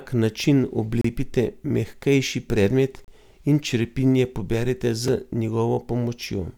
način oblepite mehkejši predmet in črepinje poberete z njegovo pomočjo.